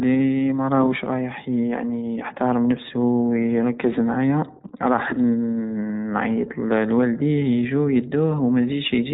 الي ماراهوش رايح يعني يحتارم نفسو ويركز معايا رح ن- نعيط لوالديه يجو يدوه وميزيدش يجي